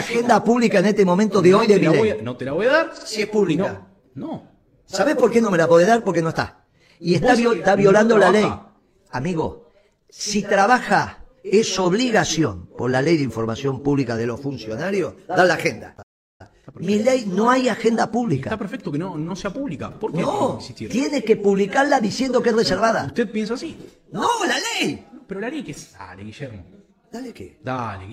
agenda pública en este momento de hoy de Milei. No te la voy a dar. Si es pública. No. ¿Sabés por qué no me la podés dar? Porque no está. Y está, violando la ley. Amigo, si trabaja es obligación por la ley de información pública de los funcionarios dar la agenda. Mi ley no hay agenda pública. Está perfecto que no, no sea pública. ¿Por qué no, tiene, que publicarla diciendo que es reservada. ¿Usted piensa así? No, la ley. Pero la ley que dale Guillermo. Dale qué. Dale,